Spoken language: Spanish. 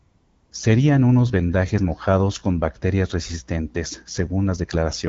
Serían unos vendajes mojados con bacterias resistentes, según las declaraciones.